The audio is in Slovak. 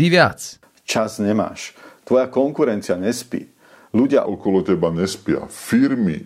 viac. Čas nemáš. Tvoja konkurencia nespí. Ľudia okolo teba nespia. Firmy